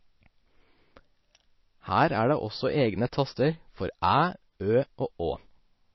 Her er det også egne taster for æ, ø og å.